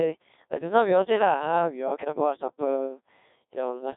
say like just now we all say lah, huh, we all cannot go out supper. You know, last